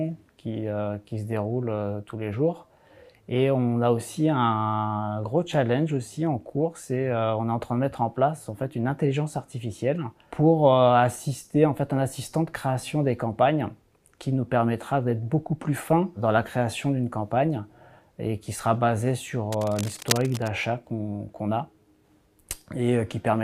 qui, euh, qui se déroulent tous les jours. Et on a aussi un gros challenge aussi en cours, c'est on est en train de mettre en place en fait une intelligence artificielle pour assister en fait un assistant de création des campagnes qui nous permettra d'être beaucoup plus fin dans la création d'une campagne et qui sera basée sur l'historique d'achat qu'on a et qui permettra